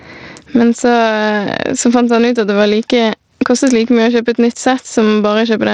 Men så så fant han ut at det var like kostet like mye å kjøpe et nytt sett som bare å kjøpe